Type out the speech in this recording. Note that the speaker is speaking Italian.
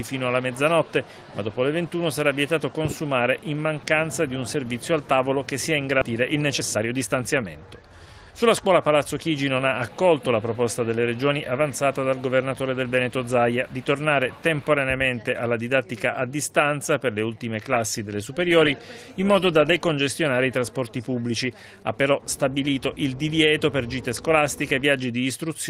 fino alla mezzanotte, ma dopo le 21 sarà vietato consumare in mancanza di un servizio al tavolo che sia in grado garantire il necessario distanziamento. Sulla scuola Palazzo Chigi non ha accolto la proposta delle regioni avanzata dal governatore del Veneto Zaia di tornare temporaneamente alla didattica a distanza per le ultime classi delle superiori in modo da decongestionare i trasporti pubblici. Ha però stabilito il divieto per gite scolastiche, viaggi di istruzione